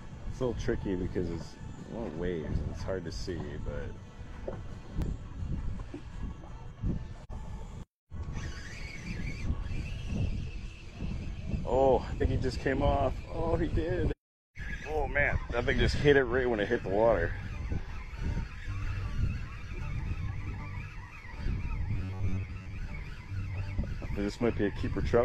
It's a little tricky because it's a of waves and it's hard to see, but Oh, I think he just came off. Oh, he did. Oh man, that thing just hit it right when it hit the water. This might be a keeper trout,